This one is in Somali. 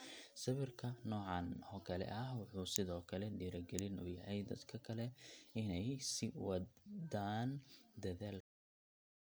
Sawirka noocan oo kale ah wuxuu sidoo kale dhiirrigelin u yahay dadka kale inay sii wadaan dadaalkooda